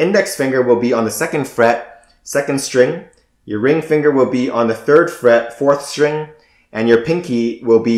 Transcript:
index finger will be on the second fret, second string. Your ring finger will be on the third fret, fourth string, and your pinky will be